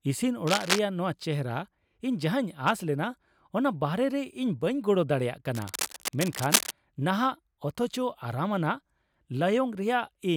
ᱤᱥᱤᱱ ᱚᱲᱟᱜ ᱨᱮᱭᱟᱜ ᱱᱟᱶᱟ ᱪᱮᱦᱨᱟ ᱤᱧ ᱡᱟᱦᱟᱧ ᱟᱸᱥ ᱞᱮᱱᱟ ᱚᱱᱟ ᱵᱟᱦᱨᱮ ᱨᱮ ; ᱤᱧ ᱵᱟᱹᱧ ᱜᱚᱲᱚ ᱫᱟᱲᱮᱭᱟᱜ ᱠᱟᱱᱟ ᱢᱮᱱᱠᱷᱟᱱ ᱱᱟᱦᱟᱜ ᱚᱛᱷᱚᱪᱚ ᱟᱨᱟᱢ ᱟᱱᱟᱜ ᱞᱟᱭᱚᱝ ᱨᱮᱭᱟᱜ